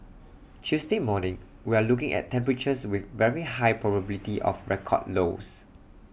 Tuesday morning we're looking at temperatures with very high probability of record lows